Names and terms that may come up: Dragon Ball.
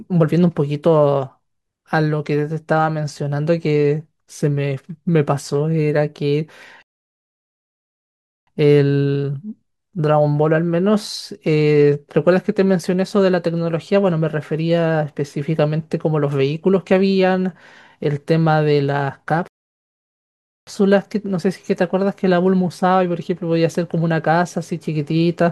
volviendo un poquito a lo que te estaba mencionando que se me, me pasó, era que el Dragon Ball al menos, eh, ¿recuerdas que te mencioné eso de la tecnología? Bueno, me refería específicamente como los vehículos que habían, el tema de las cápsulas, que no sé si es que te acuerdas que la Bulma usaba y por ejemplo podía hacer como una casa así chiquitita.